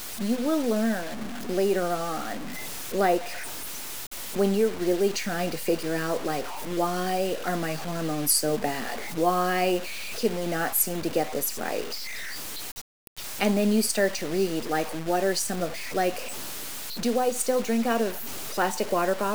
You will learn later on, like, when you're really trying to figure out, like, why are my hormones so bad? Why can we not seem to get this right? And then you start to read, like, what are some of, like, do I still drink out of plastic water